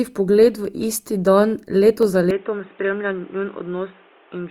vpogled v isti dan leto za letom spremlja njun odnos in